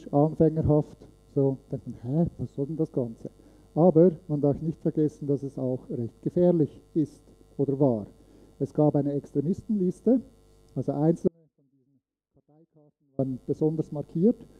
anfängerhaft. So denkt man, hä, was soll denn das Ganze? Aber man darf nicht vergessen, dass es auch recht gefährlich ist oder war. Es gab eine Extremistenliste, also einzelne waren besonders markiert